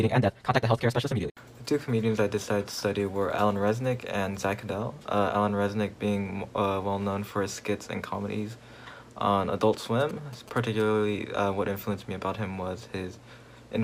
bleeding, and death, contact a healthcare specialist immediately. The two comedians I decided to study were Alan Resnick and Zach Hadel. Uh, Alan Resnick being uh, well known for his skits and comedies on Adult Swim. Particularly, uh, what influenced me about him was his